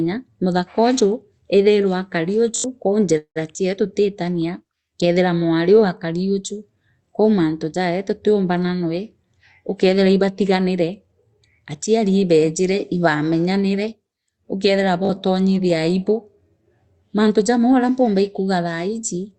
na muntuuu nooumutethia ukamwarina noorikia kamwariria muntuu akuthikira kwi muntu nukamutethiantu nowone jaka utiumba kumutethia lakini